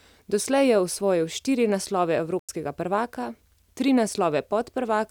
doslej je osvojil štiri naslove evropskega prvaka, tri naslove podprvaka